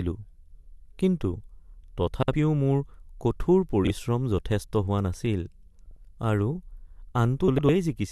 কিন্তু তথাপিও মোৰ কঠোৰ পৰিশ্ৰম যথেষ্ট হোৱা নাছিল আৰু আনটো দলেই জিকিছিল।